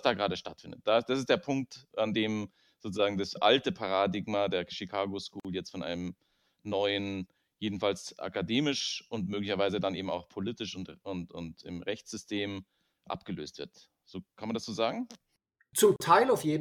da gerade stattfindet. Das, das ist der Punkt, an dem sozusagen das alte Paradigma der Chicago School jetzt von einem neuen, jedenfalls akademisch und möglicherweise dann eben auch politisch und, und, und im Rechtssystem abgelöst wird. So kann man das so sagen? Zum Teil auf jeden